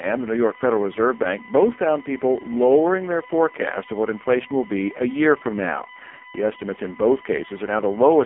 and the New York Federal Reserve Bank both found people lowering their forecast of what inflation will be a year from now. The estimates in both cases are now the lowest